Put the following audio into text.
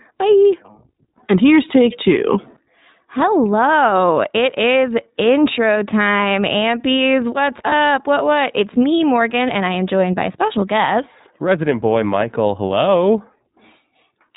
Bye. And here's take two. Hello, it is intro time. Ampies, what's up? What, what? It's me, Morgan, and I am joined by special guest, resident boy Michael. Hello.